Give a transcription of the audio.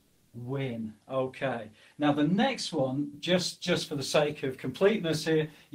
win okay now the next one just just for the sake of completeness here